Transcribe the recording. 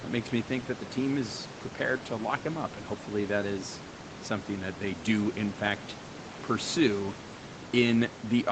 That makes me think that the team is prepared to lock him up. And hopefully that is something that they do, in fact, pursue in the